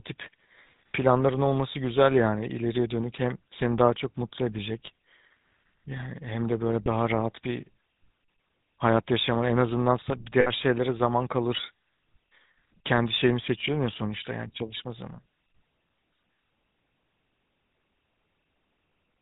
tip planların olması güzel yani ileriye dönük hem seni daha çok mutlu edecek yani hem de böyle daha rahat bir hayat yaşaman en azından sa- diğer şeylere zaman kalır kendi şeyini seçiyorum ya sonuçta yani çalışma zamanı.